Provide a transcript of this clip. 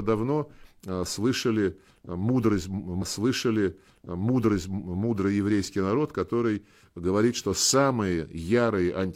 давно э, слышали э, мудрость, мудрый еврейский народ, который говорит, что самые ярые